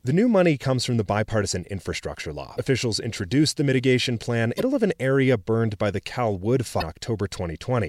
The new money comes from the bipartisan infrastructure law. Officials introduced the mitigation plan middle of an area burned by the CalWood fire October 2020.